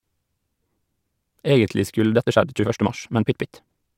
Egentlig skulle dette skjedd 21. mars, men pytt pytt.